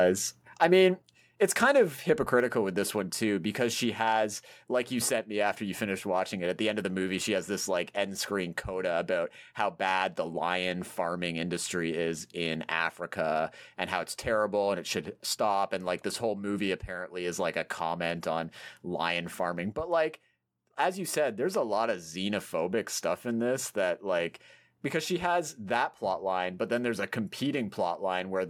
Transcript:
realize. I mean, it's kind of hypocritical with this one too because she has like you sent me after you finished watching it at the end of the movie she has this like end screen coda about how bad the lion farming industry is in africa and how it's terrible and it should stop and like this whole movie apparently is like a comment on lion farming but like as you said there's a lot of xenophobic stuff in this that like because she has that plot line but then there's a competing plot line where